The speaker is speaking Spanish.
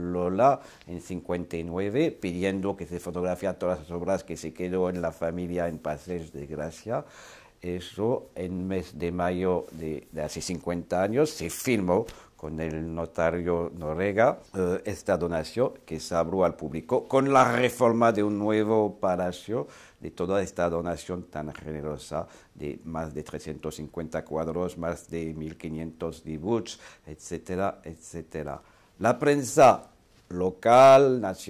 Lola en 59, pidiendo que se fotografiara todas las obras que se quedó en la familia en Pases de Gracia, eso en mes de mayo de, hace 50 años se firmó con el notario Norrega eh, esta donación que se abrió al público con la reforma de un nuevo palacio de toda esta donación tan generosa de más de 350 cuadros, más de 1.500 dibuts, etcétera, etcétera. La prensa local,